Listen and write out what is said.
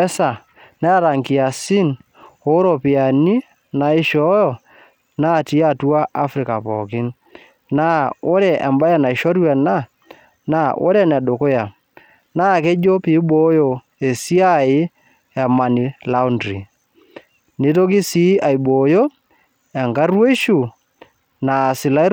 mpesa neeta nkiasin oo ropiyiani naishooyo natii atwa Africa pookin. Naa ore embae naishoru ena naa ore enedukuya naa kejo peibooyo esiai e money laundry neitoki sii aibooyo enkarrwoishu naas ilarrwok